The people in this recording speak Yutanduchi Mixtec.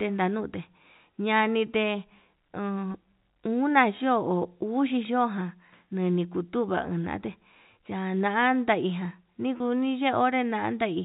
nonanu te ñanite una yo'ó o uxi yo'ó ján nani kutuva onante, yanan taijan niguni nii onre nuyandai